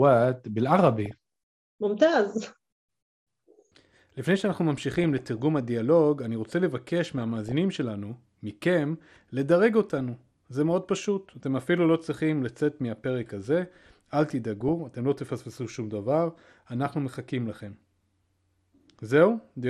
בלערבי. ممتاز לפני שאנחנו ממשיכים לתרגום הדיאלוג, אני רוצה לבקש מהמאזינים שלנו, מכם, לדרג אותנו. זה מאוד פשוט, אתם אפילו לא צריכים לצאת מהפרק הזה, אל תדאגו, אתם לא תפספסו שום דבר, אנחנו מחכים לכם. זהו?